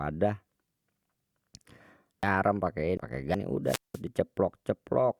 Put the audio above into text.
wadah pake garem ake ini udah diceplok ceplok